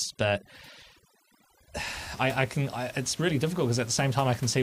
But I, I can, I, it's really difficult because at the same time, I can see